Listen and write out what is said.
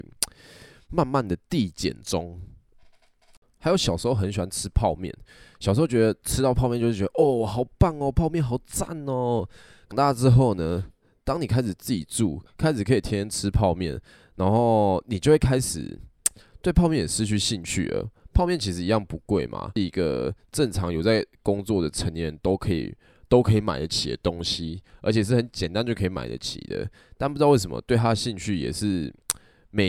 慢慢的递减中。还有小时候很喜欢吃泡面，小时候觉得吃到泡面就是觉得哦好棒哦，泡面好赞哦。可大之后呢？当你开始自己住，开始可以天天吃泡面，然后你就会开始对泡面也失去兴趣了。泡面其实一样不贵嘛，一个正常有在工作的成年人都可以都可以买得起的东西，而且是很简单就可以买得起的。但不知道为什么，对他的兴趣也是每